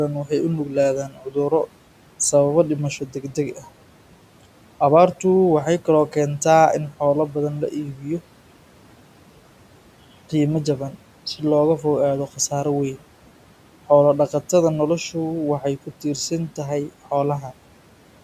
daran waxay u nuglaadaan cudurro sababa dhimasho degdeg ah. Abaartu waxay kaloo keentaa in xoolo badan la iibiyo qiime jaban si looga fogaado khasaaro weyn. Xoolo-dhaqatada noloshoodu waxay ku tiirsan tahay xoolaha,